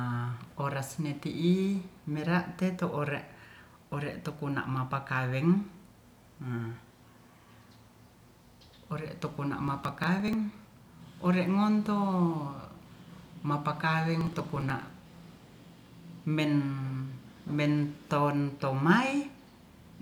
teflon ma teflon leto ijik na atoseneno horengan sene suane ore su apate'e tacu tacu towi ijik ta suane ne sene na teya le ore mutun ake one lea kurinto tos spesial kurin topututun a pututun aketo inumen tun sene na ten te ores ti i nengontoi nakawuyele te one to to wawawilian mangase so toko toam men kuni mangase tukurang ma cucu kasana destrom na to oras ne ti i pa sekarang dang bilang onas skarang de tu kuramg mocucu kesana di stro tante keren ore ti ine marakel den to mututun ake su suputung ore su kaonfor ne koren te'e ten ore kurito putun ake telaeng le teto a barekeng ise tera putun akinas ore ore mutun le kinas one kuringto pemakele to putun kinas tera ne to ara mutun kinas na te mutun koren to pitun ake tera ne